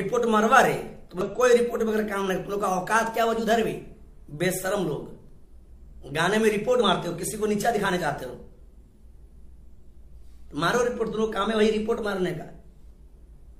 report मरवा रहे तुम लोग कोई रिपोर्ट वगैरह काम नहीं तुम लोग का औकात क्या वजूद उधर भी बेशरम लोग गाने में रिपोर्ट मारते हो किसी को नीचा दिखाने चाहते हो मारो रिपोर्ट तुम लोग काम है वही रिपोर्ट मारने का